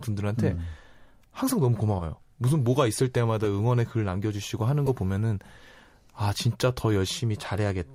분들한테 음. 항상 너무 고마워요. 무슨 뭐가 있을 때마다 응원의 글 남겨주시고 하는 거 보면은 아 진짜 더 열심히 잘해야겠다